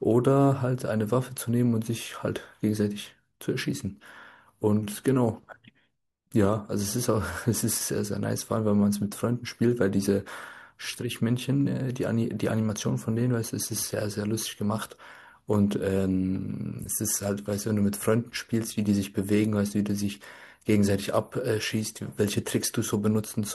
oder halt eine Waffe zu nehmen und sich halt gegenseitig zu erschießen. Und genau, ja, also es ist auch, es ist sehr, sehr nice, vor allem wenn man es mit Freunden spielt, weil diese Strichmännchen, äh, die, Ani die Animation von denen, weißt du, es ist sehr, sehr lustig gemacht. Und ähm, es ist halt, weißt du, wenn du mit Freunden spielst, wie die sich bewegen, weißt du, wie du sich gegenseitig abschießt, welche Tricks du so benutzt und